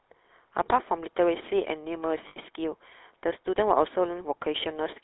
apart from literacy and numeracy skills the students will also learn vocational skills